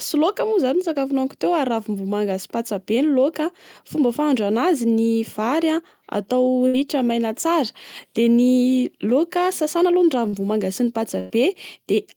sy loka moa i zany ny sakafo nohaniko teo ary ravimbomanga sy patsa-be no laoka. Fomba fahandro anazy, ny vary a atao ritra maina tsara. De ny laoka: sasana aloha ny ravimbomanga sy patsa-be, de